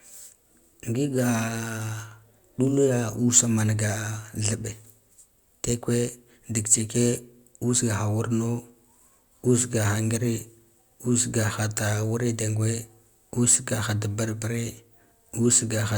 ngiga dul usa manga theɓɓe tekwe dik tseke usgaha wurno usgaha ngire usgaha da wurna den gwe usgaha da burbure usgaha